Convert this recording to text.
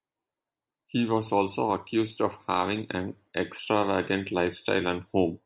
He was also accused of having an extravagant lifestyle and home.